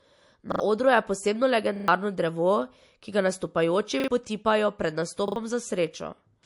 Na odru je posebno legendarno drevo, ki ga nastopajoči potipajo pred nastopom za srečo.